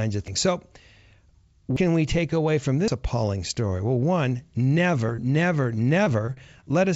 of things. So, what can we take away from this appalling story? Well, one, never, never, never let a